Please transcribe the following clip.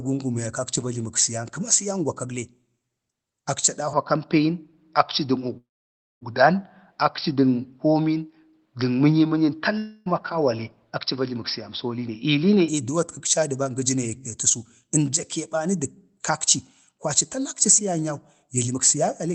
argungum yay kakci va jləmək siyan kəma siyanwa kag le, aki adahwa kampayin akci dən əgwdan, akci dən komin dən mənyimənyən talla kəma kawa ale, akci va jləmək siyams aleene ii duwatkak cadi baga jə na ya təsu ənjake bani dək kakci ya jləmək siyan ale